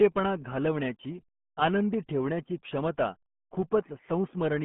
एकटेपणा घालवण्याची, आनंदी ठेवण्याची क्षमता खुपच संस्मरणीय